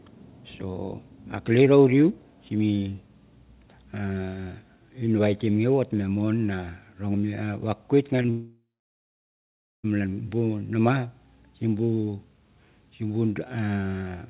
so a kelei roreui simi invitim yeo ot me mon na vakawik suir simbu nama sim